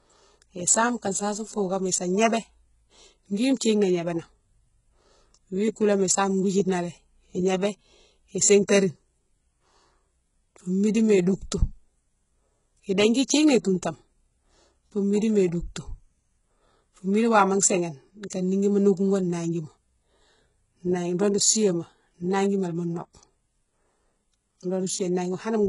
isame ka sasi fougama isa gnébé gouil thine né gnébé nan. Wi koulama isame gouildjinalé ignébé isintarine fou midima idougtou idingui thine lé tountame, fou midima idoutou, midi wama sighine ka niguima nogouwo nanguima nangui, nro ro souwéma nanguima lé mo noke nro ro souwéma hanni